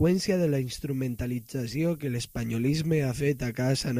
de la instrumentalització que l'espanyolisme ha fet a casa